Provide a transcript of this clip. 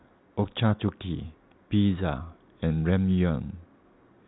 Ochazuke Pizza and Ramyeon